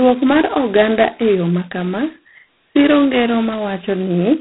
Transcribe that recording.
mar oganda e yo makama siro ngero ma wacho ni